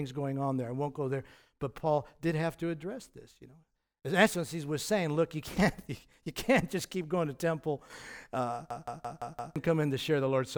going on there. I won't go there. But Paul did have to address this, you know. essence, he was saying, look, you can't, you can't just keep going to temple uh, then come in to share the Lord's